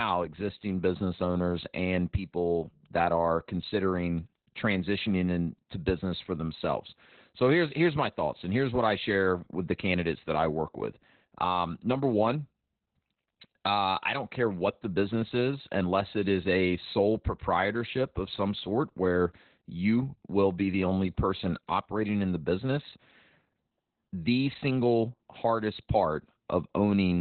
now existing business owners and people that are considering transitioning into business for themselves. So here's here's my thoughts, and here's what I share with the candidates that I work with. Um, number one, uh, I don't care what the business is, unless it is a sole proprietorship of some sort, where you will be the only person operating in the business. The single hardest part of owning